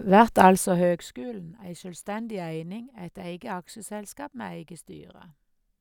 vert altså høgskulen ei sjølvstendig eining, eit eige aksjeselskap med eige styre.